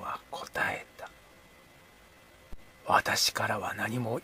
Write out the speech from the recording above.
は答えた私からは何も